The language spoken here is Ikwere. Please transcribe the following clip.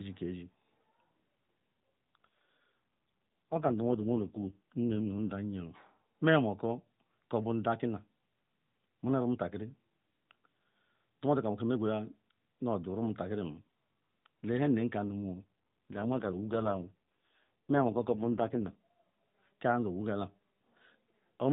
kezi oka ndumudu mene okwu nnem nu ndam yerume ma mako nkobu ndah kita niuna omutakiri nqweru mako ndumuodu kam neye omutakiri lee ka bu nhe nnem nu ndah kanu muoo yekpo magaru uvogala kpa ma kobu ndah now ka ayawogala, orunu